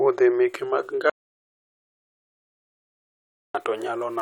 muodhe meke ngamia ng'ato nyalo